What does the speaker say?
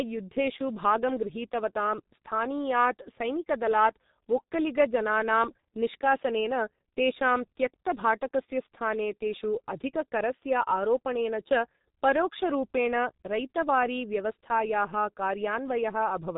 युद्धेषु भागं गृहीतवतां स्थानीयात् सैनिकदलात् वोक्कलिग जनानां निष्कासनेन, तेषां त्यक्त भाटकस्य स्थाने तेषु अधिककरस्य आरोपणेन च परोक्षरूपेण रैतवारी व्यवस्थायाः कार्यान्वयः अभवत्।